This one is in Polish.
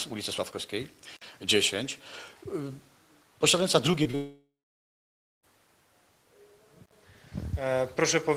ulicy Sławkowskiej 10, posiadająca drugie biuro Proszę